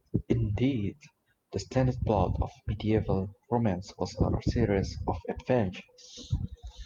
Indeed, the standard plot of Medieval romances was a series of adventures.